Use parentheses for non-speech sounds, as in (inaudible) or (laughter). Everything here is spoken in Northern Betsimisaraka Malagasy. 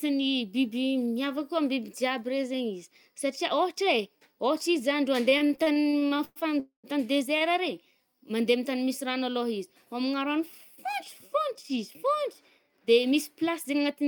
agnisan’ny biby ih miavaka kôa amy biby jiaby regny zaigny izy. Satrià ôhatra eh, ôhatr’izy zagny ndrô andeha amy tagny m- (hesitation) mafagna- tagny désert re, mande amy tagny misy rano alôha izy, hômagna rano fontry fôntra izy, fôntry. De misy place zaigny